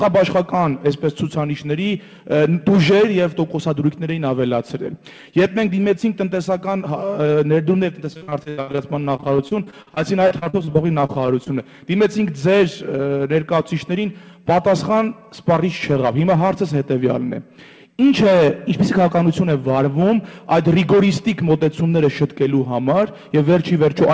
աստղաբաշխական այսպես ցուցանիշների դուժեր եւ տոկոսադրույքներ էին ավելացրել։ Երբ մենք դիմեցինք տնտեսական ներդրումներ տնտեսական հարցերի զարգացման նախարարություն, այսին այդ հարցով զբաղվի նախարարությունը։ Դիմեցինք ձեր ներկայացուցիչներին, պատասխան սպառիչ չեղավ։ Հիմա հարցս հետեւյալն է ինչ է, ինչպիսի քաղաքականություն է վարվում այդ ռիգորիստիկ մոտեցումները շտկելու համար եւ վերջի վերջո